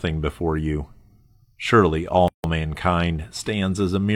nothing before you. Surely all mankind stands as a mere